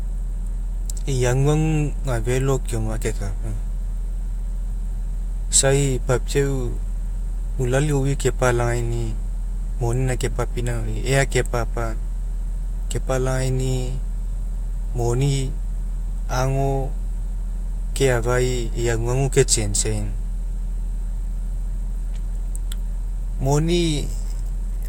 e'i aguagu gafelo keoma kekapa. Isai papiau ulalu aui kepailagaini moni gaina kepapinauga ea kepapa kepailagaini moni ago keafai e'i aguagu ke change'i. Moni